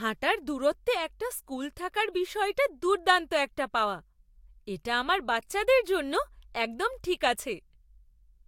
হাঁটার দূরত্বে একটা স্কুল থাকার বিষয়টা দুর্দান্ত একটা পাওয়া। এটা আমার বাচ্চাদের জন্য একদম ঠিক আছে।